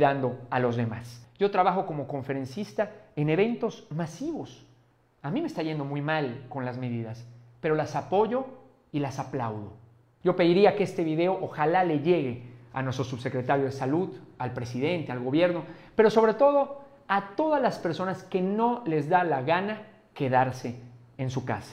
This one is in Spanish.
cuidando a los demás. Yo trabajo como conferencista en eventos masivos. A mí me está yendo muy mal con las medidas, pero las apoyo y las aplaudo. Yo pediría que este video ojalá le llegue a nuestro subsecretario de salud, al presidente, al gobierno, pero sobre todo a todas las personas que no les da la gana quedarse en su casa.